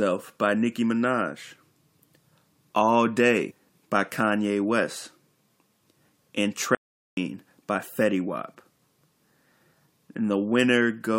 Myself by Nicki Minaj. All Day by Kanye West and Trap Queen by Fetty Wap. And the winner